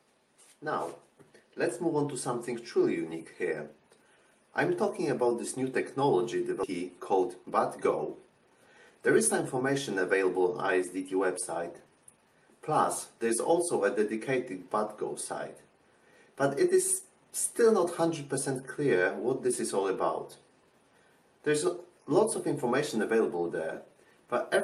Now, Let's move on to something truly unique here. I'm talking about this new technology developed ISDT called BattGO. There is some information available on ISDT website. Plus, there's also a dedicated BattGO site. But it is still not 100% clear what this is all about. There's lots of information available there, but